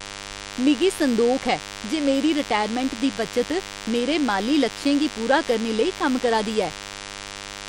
मिगी संदोख ऐ जे मेरी रटैरमैंट दी बचत मेरे माली लक्षें गी पूरा करने लेई कम्म करा दी ऐ।